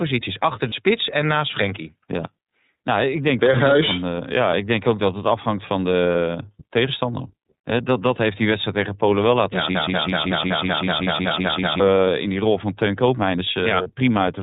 posities. Achter de spits en naast Frenkie. Ja. Nou, ik denk, dat van de, ja, ik denk ook dat het afhangt van de tegenstander. dat, dat heeft die wedstrijd tegen Polen wel laten zien. eh, in die rol van Teun Koopmeiners prima uit de